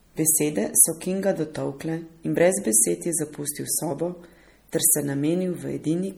Besede so Kinga dotolkle in brez besed je zapustil sobo ter se namenil v edini